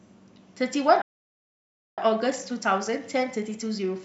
thirty one August two thousand ten thirty two zero